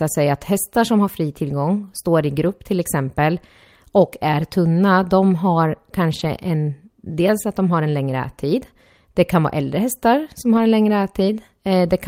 sig att hästar som har fri tillgång, står i grupp till exempel, och är tunna, de har kanske en... Dels att de har en längre ättid. Det kan vara äldre hästar som har en längre ättid. Eh, det kan